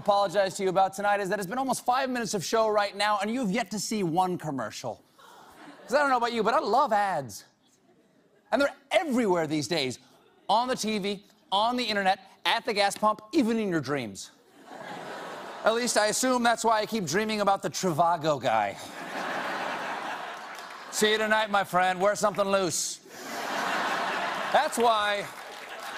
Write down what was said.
apologize to you about tonight is that it's been almost five minutes of show right now, and you've yet to see one commercial. Because I don't know about you, but I love ads. And they're everywhere these days on the TV, on the internet, at the gas pump, even in your dreams. at least I assume that's why I keep dreaming about the Trivago guy. see you tonight, my friend. Wear something loose. That's why. I